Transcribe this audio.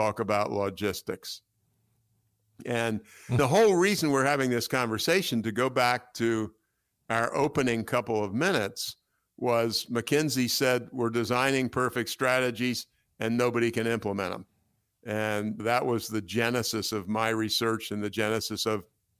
talk about logistics. And hmm. the whole reason we're having this conversation to go back to our opening couple of minutes was McKinsey said, We're designing perfect strategies and nobody can implement them. And that was the genesis of my research and the genesis of